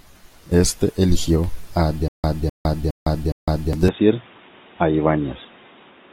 Este eligió a de es decir, a Ibáñez.